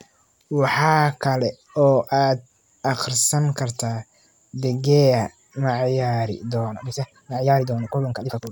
Waxaa kale oo aad akhrisan kartaa: De Gea ma ciyaari doonaa mise ma ciyaari doono kulanka Liverpool?